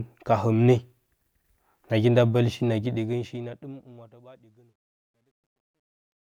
ka hɨmne nagi nda bəlshi nagi ɗyegənshi na ɗɨm humwatə ɓa ɗyegənə, na dɨ kɨsə pɨp taawa